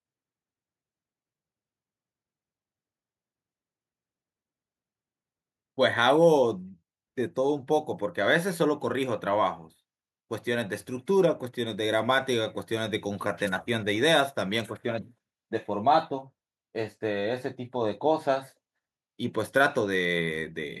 Pues hago de todo un poco, porque a veces solo corrijo trabajos. Cuestiones de estructura, cuestiones de gramática, cuestiones de concatenación de ideas, también cuestiones de formato, este, ese tipo de cosas. Y pues trato de, de,